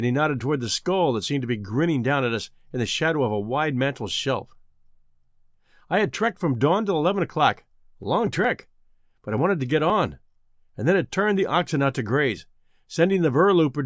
he nodded toward the skull that seemed to be grinning down at us in the shadow of a wide mantel shelf. I had trekked from dawn till eleven o'clock, a long trek, but I wanted to get on, and then had turned the oxen out to graze, sending the voorlooper